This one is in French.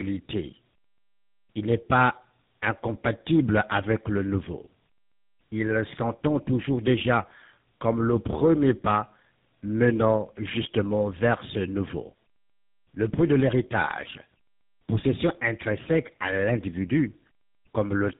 l'hostilité. Il n'est pas incompatible avec le nouveau. Il s'entend toujours déjà comme le premier pas menant justement vers ce nouveau. Le bruit de l'héritage, possession intrinsèque à l'individu, comme le